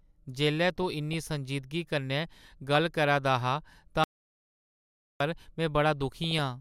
जेल्लै तूं इन्नी संजीदगी कन्नै गल्ल करै दा हा तां पर में बड़ा दुखी आं।